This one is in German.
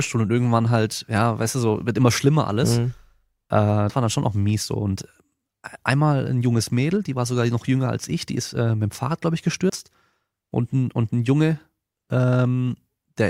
Rollstuhl und irgendwann halt, ja, weißt du, so wird immer schlimmer alles mhm. äh, war dann schon auch mies so. Und einmal ein junges Mädel, die war sogar noch jünger als ich, die ist äh, mit dem Fahrrad, glaube ich, gestürzt. Und ein, und ein Junge, ähm, der